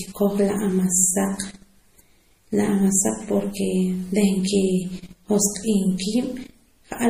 nkikoj la amasaq la amasaq porke reh nkijosq'iim kiib' ja'ar